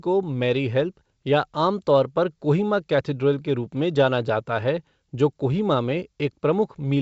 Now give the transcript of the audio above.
को Mary Help या आम तौर पर कोहिमा कैथेड्रल के रूप में जाना जाता है, जो कोहिमा में एक प्रमुख मील